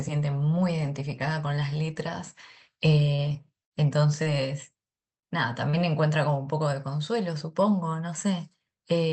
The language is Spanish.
siente muy identificada con las letras. eh, entonces. Nada, también encuentra como un poco de consuelo, supongo, no sé.